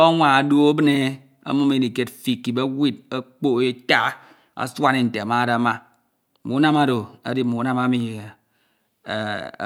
anwa odok ebine e. anum e inikied tikip ewid okpok e ata asuan e nte amade ma. mme unam oro edi mm'unam emi e